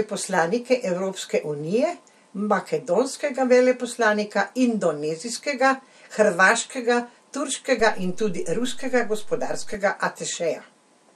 veleposlanike Evropske unije, makedonskega veleposlanika, indonezijskega, hrvaškega, turškega in tudi ruskega gospodarskega atašeja.